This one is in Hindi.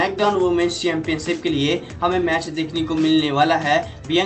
स्मैकडाउन वुमेन्स चैंपियनशिप के लिए हमें मैच देखने को मिलने वाला है